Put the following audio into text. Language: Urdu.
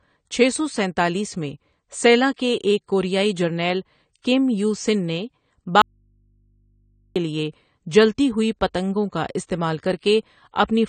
چھ سو سینتالیس میں سیلا کے ایک کوریائی جرنیل کم یوسِن نے کے لیے جلتی ہوئی پتنگوں کا استعمال کرکے اپنی